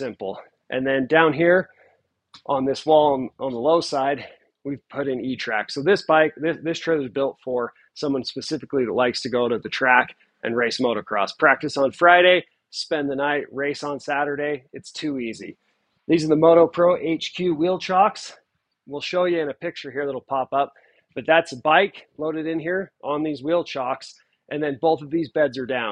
simple. And then down here on this wall on, on the low side, we've put in e-track. So this bike, this, this trailer is built for someone specifically that likes to go to the track and race motocross. Practice on Friday, spend the night, race on Saturday. It's too easy. These are the Moto Pro HQ wheel chocks. We'll show you in a picture here that'll pop up, but that's a bike loaded in here on these wheel chocks. And then both of these beds are down.